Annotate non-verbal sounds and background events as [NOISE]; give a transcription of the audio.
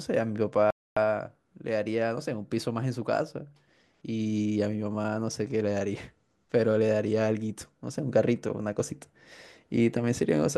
sé, a mi papá le daría, no sé, un piso más en su casa y a mi mamá no sé qué le daría, [LAUGHS] pero le daría alguito, no sé, un carrito, una cosita. Y también serían o sea,